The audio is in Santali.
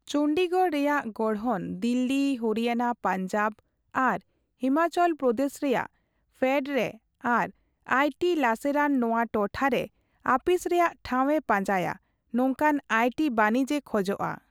ᱪᱚᱱᱰᱤᱜᱚᱲ ᱨᱮᱭᱟᱜ ᱜᱚᱲᱦᱚᱱ, ᱫᱤᱞᱞᱤ, ᱦᱚᱨᱤᱭᱟᱱᱟ, ᱯᱟᱧᱡᱟᱵᱽ, ᱟᱨ ᱦᱤᱢᱟᱪᱚᱞ ᱯᱨᱚᱫᱮᱥ ᱨᱮᱭᱟᱜ ᱯᱷᱮᱰ ᱨᱮ ᱟᱨ ᱟᱭᱴᱤ ᱞᱟᱥᱮᱨᱟᱱ ᱱᱚᱣᱟ ᱴᱚᱴᱷᱟ ᱨᱮ ᱟᱯᱷᱤᱥ ᱨᱮᱭᱟᱜ ᱴᱷᱟᱣ ᱮ ᱯᱟᱡᱟᱸᱭᱟ ᱱᱚᱝᱠᱟᱱ ᱟᱭᱴᱤ ᱵᱟᱱᱤᱡᱮ ᱠᱷᱚᱡᱽᱼᱟ ᱾